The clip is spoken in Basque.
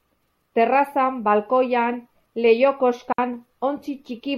Terrazan, balkoian, leiho-koskan ontzi ttiki